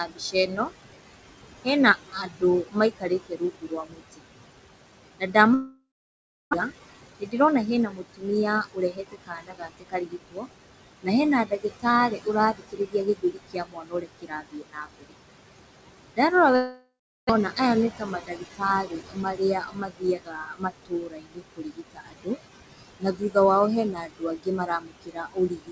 mbica ĩno, hena andũ maikarĩte rungu rwa mũtĩ. Na ndamarora wega nĩ ndĩrona hena mũtumia ũrehete kana gake karigitwo, na hena ndagĩtarĩ ũrathikĩrĩria gĩthũri kia mwana ũrĩa kĩrathiĩ nambere. Ndarora nĩndĩrona aya nĩta mandagĩtarĩ marĩa mathiaga matũũra-inĩ kũrigita andũ, na thuutha wao hena andũ angĩ maramũkĩra ũrigiti.